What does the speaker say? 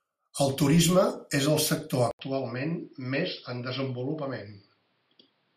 El turisme és el sector actualment més en desenvolupament.